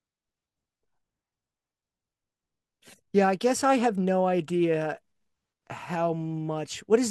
Yeah, I guess I have no idea how much. What is